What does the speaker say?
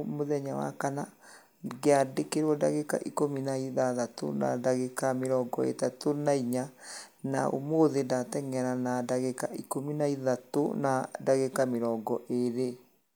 mũthenya wa kana ngĩandikĩrwo dagĩka ikũmi na ithatũ na dagĩka mĩrongo ĩtatũ na inya nũ ũmũthi ndatengera na dagĩka ikũmi na ithatũ na dagĩka mirongo erĩ